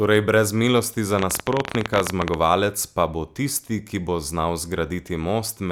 Torej brez milosti za nasprotnika, zmagovalec pa bo tisti, ki bo znal zgraditi most